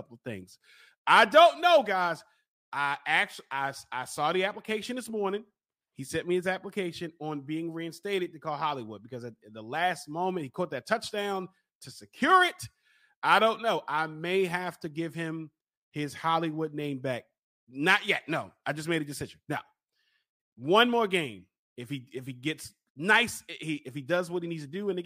couple of things. I don't know, guys. I actually I, I saw the application this morning. He sent me his application on being reinstated to call Hollywood because at the last moment he caught that touchdown to secure it. I don't know. I may have to give him his Hollywood name back not yet. No, I just made a decision. Now, one more game. If he if he gets nice, eh, he if he does what he needs to do in the